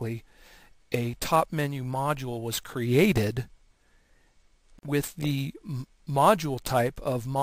a top menu module was created with the module type of